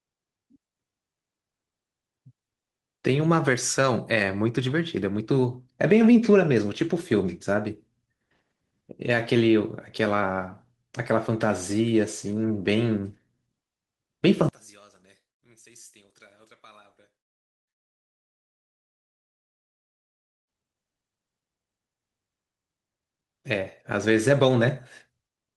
Tem uma versão, é, muito divertida, é muito... É bem aventura mesmo, tipo filme, sabe? É aquele, aquela, aquela fantasia, assim, bem... bem fantasiosa, né? Não sei se tem outra, outra palavra. É, às vezes é bom, né?